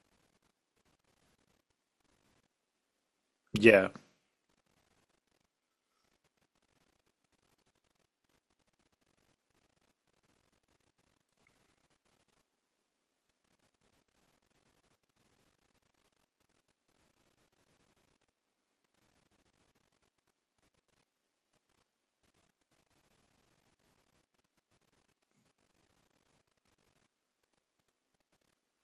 Yeah.